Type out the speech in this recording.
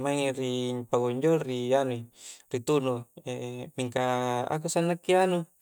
maing i ri pakunnjo ri anui, ri tunui, mingka ako sannakki anu,